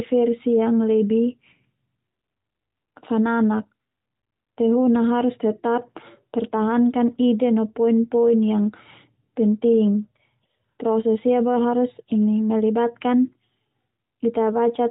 versi yang lebih fananak, tehuna harus pertahankan ide no poin-poin penting proses ia boe harus melibatkan Ita baca